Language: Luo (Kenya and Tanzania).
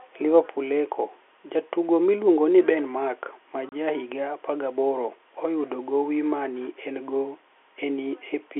(Liverpool Echo)Jatugo miluonigo nii Beni Mark ma ja higa 18 oyudo gowi mani egoni e nii